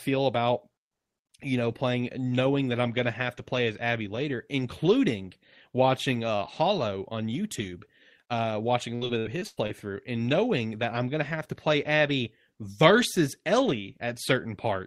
feel about you know, playing, knowing that I'm going to have to play as Abby later, including watching uh, Hollow on YouTube, uh, watching a little bit of his playthrough, and knowing that I'm going to have to play Abby versus Ellie at certain parts